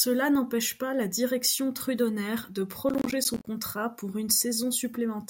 Cela n'empêche pas la direction trudonnaire de prolonger son contrat pour une saison supplémentaire.